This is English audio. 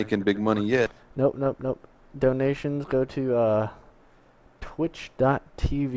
making big money yet. Nope, nope, nope donations, go to uh, twitch.tv